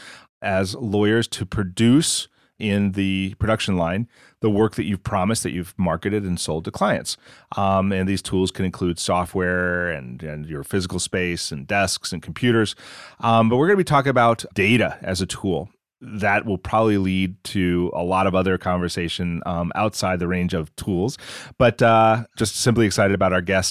as lawyers to produce in the production line the work that you've promised that you've marketed and sold to clients. Um, and these tools can include software and, and your physical space and desks and computers. Um, but we're going to be talking about data as a tool that will probably lead to a lot of other conversation um, outside the range of tools. But uh, just simply excited about our guest,